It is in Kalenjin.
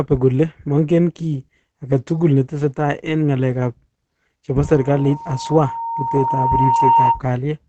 kole mengen ki aketugul netesetai eng ngalek chepo serikalit haswaa putet ap ripset ap kaliet